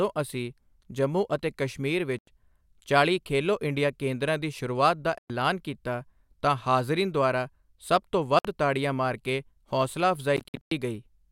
ਅਸੀਂ ਜੰਮੂ ਅਤੇ ਕਸ਼ਮੀਰ ਵਿੱਚ ਚਾਲ੍ਹੀ ਖੇਲੋ ਇੰਡੀਆ ਕੇਂਦਰਾਂ ਦੀ ਸ਼ੁਰੂਆਤ ਦਾ ਐਲਾਨ ਕੀਤਾ, ਤਾਂ ਹਾਜ਼ਰੀਨ ਦੁਆਰਾ ਸਭ ਤੋਂ ਵੱਧ ਤਾੜੀਆਂ ਮਾਰ ਕੇ ਹੌਸਲਾ ਅਫ਼ਜਾਈ ਕੀਤੀ ਗਈ।